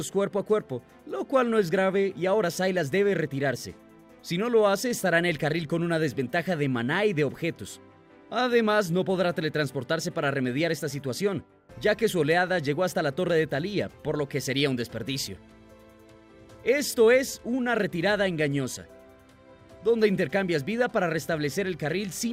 cuerpo a cuerpo, lo cual no es grave y ahora Silas debe retirarse. Si no lo hace, estará en el carril con una desventaja de maná y de objetos, Además, no podrá teletransportarse para remediar esta situación, ya que su oleada llegó hasta la torre de Thalía, por lo que sería un desperdicio. Esto es una retirada engañosa, donde intercambias vida para restablecer el carril sin